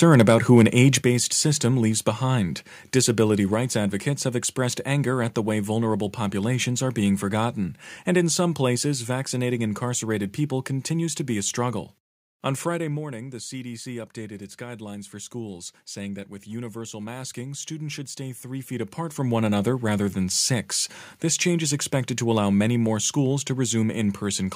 about who an age based system leaves behind. Disability rights advocates have expressed anger at the way vulnerable populations are being forgotten, and in some places, vaccinating incarcerated people continues to be a struggle. On Friday morning, the CDC updated its guidelines for schools, saying that with universal masking, students should stay three feet apart from one another rather than six. This change is expected to allow many more schools to resume in person